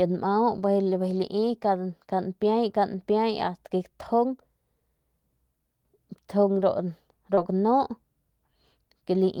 nmau lai ast ke gatjung ru ganu ke lai